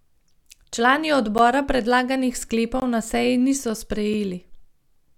Člani odbora predlaganih sklepov na seji niso sprejeli.